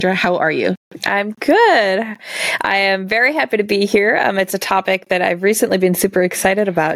how are you? I'm good. I am very happy to be here. Um, it's a topic that I've recently been super excited about,